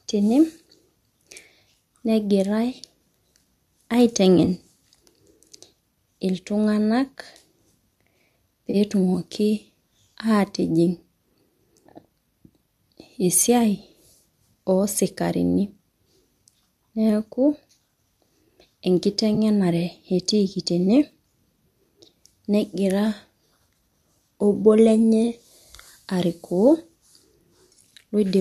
tene negirae aitengen. iltunganak pee etumoki aatijing esiai oosikarini. neeku enkitegenare etiiki tene. negira obo lenye arikoo oidipa